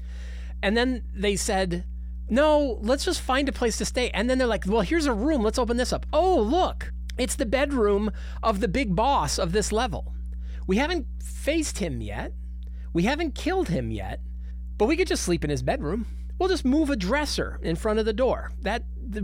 And then they said, no, let's just find a place to stay. And then they're like, well, here's a room. Let's open this up. Oh, look, it's the bedroom of the big boss of this level. We haven't faced him yet. We haven't killed him yet, but we could just sleep in his bedroom. We'll just move a dresser in front of the door. That will